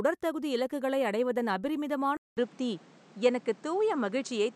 உடற்தகுதி இலக்குகளை அடைவதன் அபரிமிதமான திருப்தி எனக்கு தூய மகிழ்ச்சியைத்